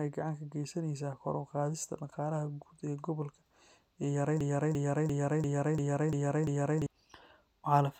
waxay gacan ka geysaneysaa kor u qaadista dhaqaalaha guud ee gobolka iyo yareynta Waxaa la